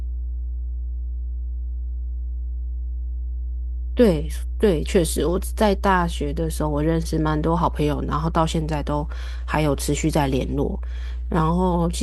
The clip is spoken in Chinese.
对对，确实，我在大学的时候，我认识蛮多好朋友，然后到现在都还有持续在联络。然后，其